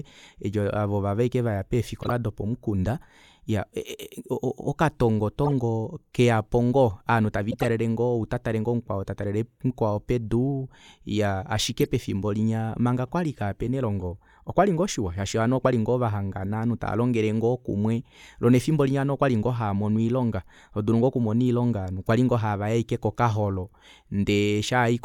ova ovava ashike vaya peefikola dopomukunda iya okatongo tongo keyapo ngoo ovanhu taviitalele ngoo outatalele mukwao pedu iyaa shike pefimbo linya manga kwali kapena elongo okwali ngoo shiwa shaashi ovanhu okwali ngoo vahangana ovanhu tava longele ngoo kumwe loo nefimbo linya ovanhu okwali ngoo havamono oilonga todulu ngoo okumona oilonga ovanhu kwali ashike havai kokaholo ndee shaa ai